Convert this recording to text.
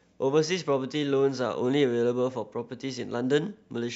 overseas property loans are only available for properties in London Malaysia